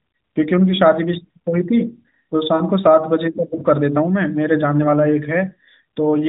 क्योंकि उनकी शादी भी हुई थी तो शाम को सात बजे का बुक कर देता हूँ मैं मेरे जानने वाला एक है तो